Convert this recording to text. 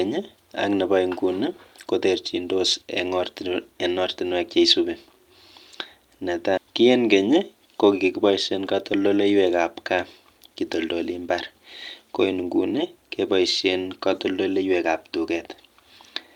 Keny ak Nebo Nguni kotinye terjinoshek cheisubi, eng Keny keboishe katoldolik ab kaa ko Nguni keboishe katoldolik ab [duket]